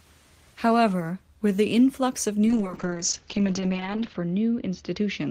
However, with the influx of new workers came a demand for new institutions.